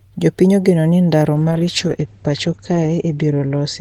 jopiny ogeno ni ndaro maricho e pacho kae ibiro losi